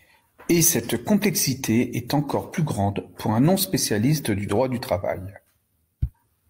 Et cette complexité est encore plus grande pour un non-spécialiste du droit du travail.